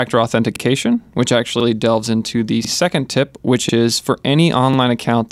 factor authentication, which actually delves into the second tip, which is for any online account